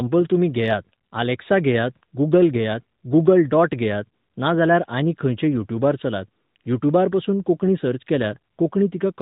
तुमीं घेयात, आलेक्सा घेयात, गूगल घेयात, गूगल डॉट घेयात, नाजाल्यार आनी खंयचें युट्युबार चलात, युट्युबारपासून कोंकणी सर्च केल्यार, कोंकणी तिका